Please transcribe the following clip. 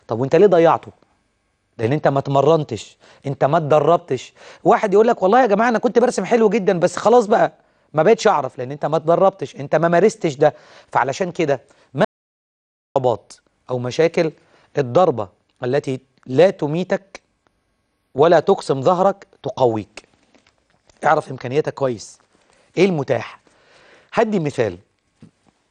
طب وانت ليه ضيعته لان انت ما تمرنتش انت ما تدربتش واحد يقول لك والله يا جماعه انا كنت برسم حلو جدا بس خلاص بقى ما بقتش اعرف لان انت ما تدربتش انت ما مارستش ده فعلشان كده مهما صعوبات او مشاكل الضربه التي لا تميتك ولا تقسم ظهرك تقويك اعرف امكانياتك كويس ايه المتاح هدي مثال